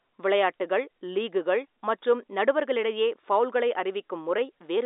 விளையாட்டுகள், லீக்குகள் மற்றும் நடுவர்களிடையே ஃபவுல்களை அறிவிக்கும் முறை